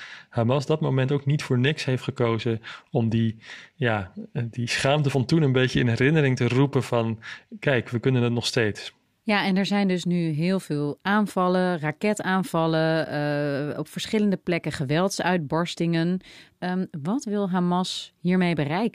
Hamas dat moment ook niet voor niks heeft gekozen om die, ja, eh, die schaamte van toen een beetje in herinnering te roepen van kijk, we kunnen het nog steeds. Ja, en er zijn dus nu heel veel aanvallen, raketaanvallen, eh, op verschillende plekken geweldsuitbarstingen. Ehm, wat wil Hamas hiermee bereiken?